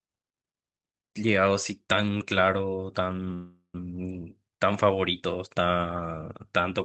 llegado así tan claro, tan, tan favoritos, tan, tanto